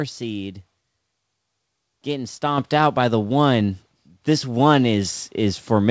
seed getting stomped out by the 1. This 1 is is